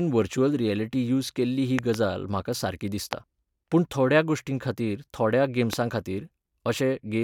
Virtual reality use केल्ली ही गजाल म्हाका सारकी दिसता. पूण थोड्या गोष्टींखातीर थोड्या गेम्सांखातीर. अशे,